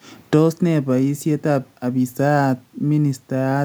Tos ne baayiisyetaab abiisiab minstayaat